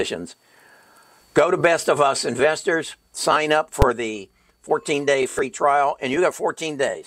Go to Best of Us Investors, sign up for the 14 day free trial, and you got 14 days.